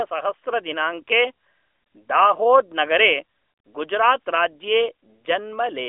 दाहोद्नगरे, गुजरात् राज्ये जन्म